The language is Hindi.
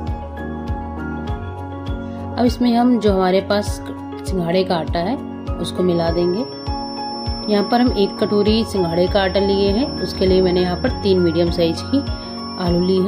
अब इसमें हम जो हमारे पास सिंघाड़े का आटा है उसको मिला देंगे यहाँ पर हम एक कटोरी सिंघाड़े का आटा लिए हैं उसके लिए मैंने यहाँ पर तीन मीडियम साइज की आलू ली